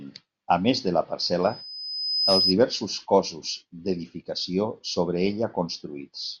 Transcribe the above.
a més de la parcel·la, els diversos cossos d'edificació sobre ella construïts.